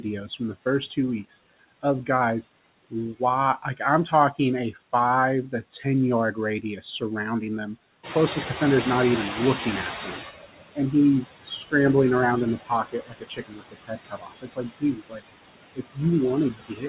videos from the first two weeks of guys why like I'm talking a five to ten yard radius surrounding them. Closest defender's not even looking at them. And he's scrambling around in the pocket like a chicken with its head cut off. It's like, dude, like if you want to get